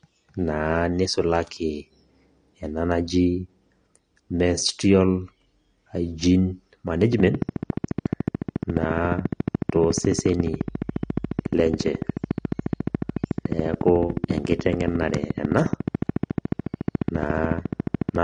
naa nisulaki ena naji menstrual hygiene management, naa toseseni lenche. Neeku enkiteng'enare ena, naa